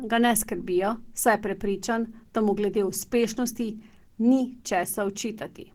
ga ne skrbijo, saj je prepričan, da mu glede uspešnosti ni česa očitati.